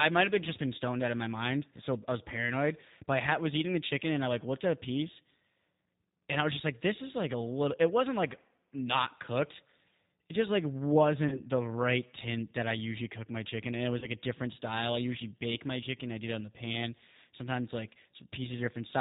I might have been just been stoned out of my mind, so I was paranoid. But I had, was eating the chicken, and I like looked at a piece, and I was just like, "This is like a little." It wasn't like not cooked. It just like wasn't the right tint that I usually cook my chicken, and it was a different style. I usually bake my chicken. I did it on the pan. Sometimes like some pieces different